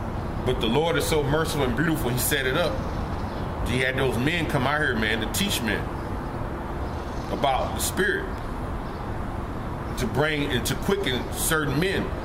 But the Lord is so merciful and beautiful, he set it up. He had those men come out here, man, to teach men about the spirit. To bring and to quicken certain men.